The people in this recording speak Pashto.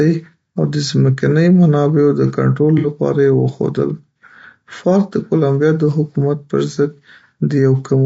او د ځمکني منابعو د کنټرول لپاره یې وښودل. فارک د کولمبیا د حکومت پر ضد د یو